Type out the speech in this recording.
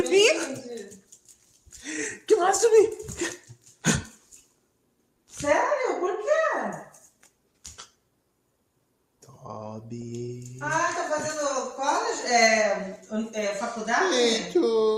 subir? Que massa, Vi! Sério? Por quê? Toby. Ah, tá fazendo college? É, é faculdade? Youtube,